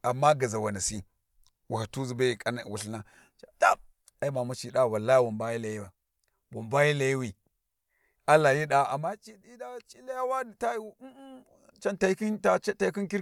Amma gaʒawanasi wahyiyuʒi be'e ƙauni wulthina tap ai mamu ciɗa wan ba hyi layiya wan ba hyi Layiwi can tayi khin